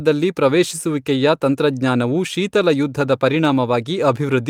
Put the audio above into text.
ಪ್ರವೇಶಿಸುವಿಕೆಯ ತಂತ್ರಜ್ಞಾನವು ಶೀತಲಯುದ್ಧದ ಪರಿಣಾಮವಾಗಿ ಅಭಿವೃದ್ಧಿ